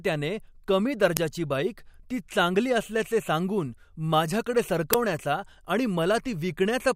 विक्रेत्याने कमी दर्जाची बाईक, ती चांगली असल्याचे सांगून माझ्याकडे सरकवण्याचा आणि मला ती विकण्याचा